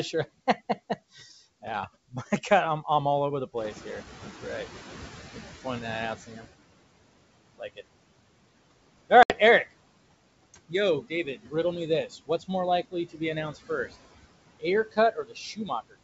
shirt. yeah. My God, I'm, I'm all over the place here. That's right. Thank you for pointing that out, Sam. Like it. All right, Eric. Yo, David, riddle me this. What's more likely to be announced first, the Ayer cut or the Schumacher